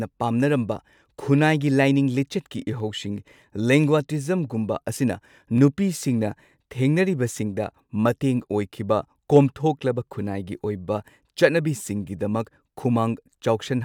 ꯄꯥꯝꯅꯔꯝꯕ ꯈꯨꯟꯅꯥꯏꯒꯤ ꯂꯥꯏꯅꯤꯡ ꯂꯤꯆꯠꯀꯤ ꯏꯍꯧꯁꯤꯡ, ꯂꯤꯡꯒꯌꯥꯇꯤꯖꯝꯒꯨꯝꯕ, ꯑꯁꯤꯅ ꯅꯨꯄꯤꯁꯤꯡꯅ ꯊꯦꯡꯅꯔꯤꯕꯁꯤꯡꯗ ꯃꯇꯦꯡ ꯑꯣꯏꯈꯤꯕ ꯀꯣꯝꯊꯣꯛꯂꯕ ꯈꯨꯟꯅꯥꯏꯒꯤ ꯑꯣꯏꯕ ꯆꯠꯅꯕꯤꯁꯤꯡꯒꯤꯗꯃꯛ ꯈꯨꯃꯥꯡ ꯆꯥꯎꯁꯟꯍꯟꯈꯤ꯫